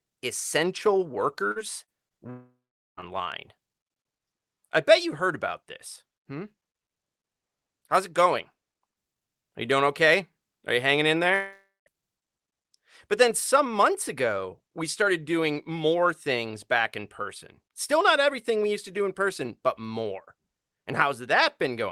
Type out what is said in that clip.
essential workers, online. I bet you heard about this. Hmm? How's it going? Are you doing okay? Are you hanging in there? But then some months ago, we started doing more things back in person. Still not everything we used to do in person, but more. And how's that been going